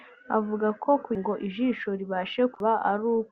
Avuga ko ngo ijisho ribashe kureba ari uko